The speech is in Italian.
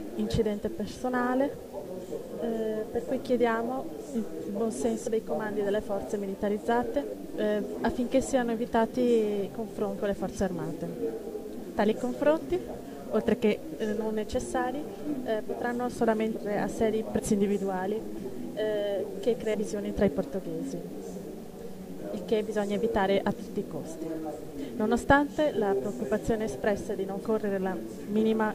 incidente personale eh, per cui chiediamo il buon senso dei comandi delle forze militarizzate eh, affinché siano evitati confronti con le forze armate. Tali confronti, oltre che eh, non necessari, eh, potranno solamente condurre a seri pregiudizi individuali eh, che creerebbero divisioni tra i portoghesi, il che bisogna evitare a tutti i costi. Nonostante la preoccupazione espressa di non correre la minima